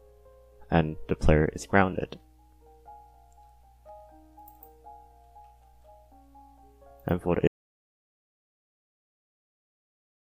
and the player is grounded. And for the